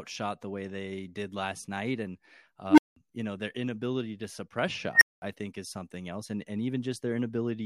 outshot the way they did last night, and um, you know their inability to suppress shots, I think, is something else, and and even just their inability